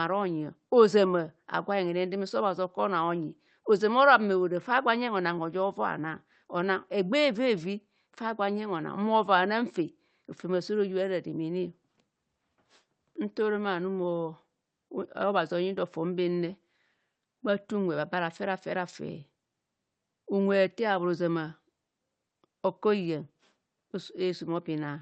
ronyi o. Ozama agwo ayenv hedeme so obhazi onang oonyi o ozama ora ame hora fa agwo anyeng honang oja ovai anaar onang egbe evevi fa agwo anyeng honang ma ovoi anang fe rofem aso royubha ara rademene o, nnta orom anum obhazi onyido fon bene, bathe inwe bhaba rafe rafe ozama oko hiyang eesum opina